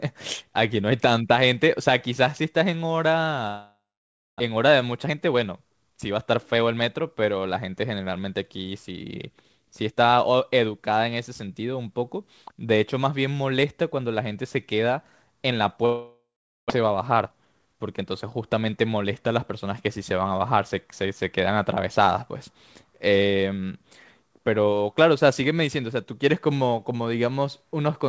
Aquí no hay tanta gente. O sea, quizás si estás en hora, en hora de mucha gente, bueno. sí va a estar feo el metro, pero la gente generalmente aquí sí, sí está o- educada en ese sentido un poco. De hecho, más bien molesta cuando la gente se queda en la se va a bajar, porque entonces justamente molesta a las personas que sí se van a bajar, se, se, se quedan atravesadas, pues. Em, pero claro, o sea, sígueme diciendo, o sea, tú quieres como, como digamos, unos